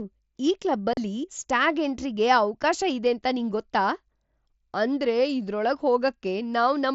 ಈ ಕ್ಲಬ್ಬಲ್ಲಿ ಸ್ಟ್ಯಾಗ್ ಎಂಟ್ರಿಗೆ ಅವ್ಕಾಶ ಇದೇಂತ ನಿಂಗೊತ್ತಾ? ಅಂದ್ರೆ ಇದ್ರೊಳಗ್‌ ಹೋಗಕ್ಕೆ ನಾವು ನಮ್‌